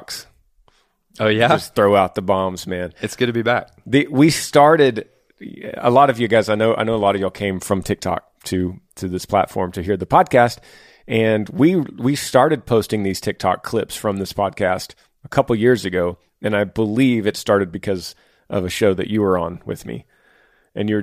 Oh yeah, just throw out the bombs, man. It's good to be back. The, we started a lot of you guys. I know. I know a lot of y'all came from TikTok to to this platform to hear the podcast, and we we started posting these TikTok clips from this podcast a couple years ago, and I believe it started because of a show that you were on with me and you're